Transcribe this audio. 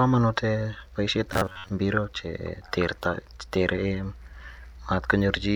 bokomonut ee boishetab imbirok ee chetere mat konyor chi